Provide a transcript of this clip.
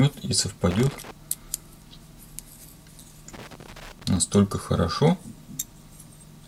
и совпадет настолько хорошо,